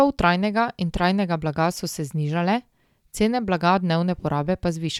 poltrajnega in trajnega blaga so se znižale, cene blaga dnevne porabe pa